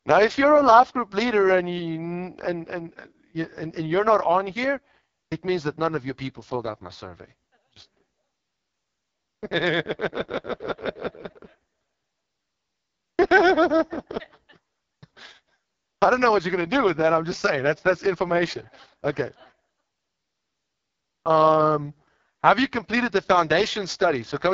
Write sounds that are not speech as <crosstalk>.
Now, if you're a life group leader and, you, and, and, and, and you're not on here, it means that none of your people filled out my survey. Just <laughs> I don't know what you're going to do with that. I'm just saying that's that's information. Okay. Um, have you completed the foundation study? So coming